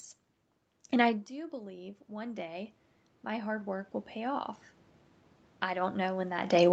And I do believe one day my hard work will pay off. I don't know when that day